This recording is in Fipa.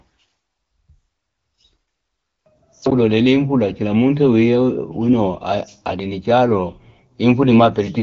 invula imangeitatanya na